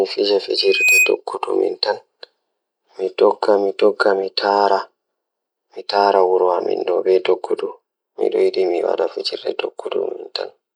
miɗo ɗooɗii tan, mi njiddaade njogal e leydi ngam ɗum njangol minde. Ko ɗum waɗa miɗo faamu njangol e waɗude mawnirɗi